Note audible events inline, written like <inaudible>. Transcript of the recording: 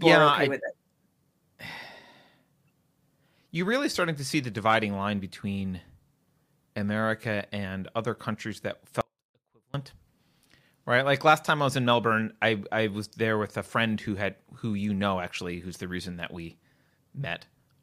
yeah, are okay I- with it. <sighs> You're really starting to see the dividing line between America and other countries that felt equivalent. Right? Like last time I was in Melbourne, I, I was there with a friend who had who you know actually, who's the reason that we met.